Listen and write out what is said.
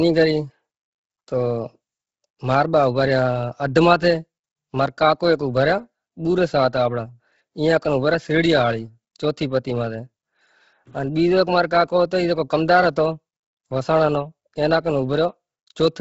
بنی کری تو مار بھائی ابھا ریا ادھ ماتھے، مار کاکو ایک ابھا ریا، بھورے ساتھ رہا آپڑا۔ ائی کوئی ورس سیڑھی آڑھی چوتھی پتی مانسے۔ ان بیجو ایک مارو کاکو ہتو، اي جیکو کم دار ہتو، اینا کن ابھو ریو چوتھڑی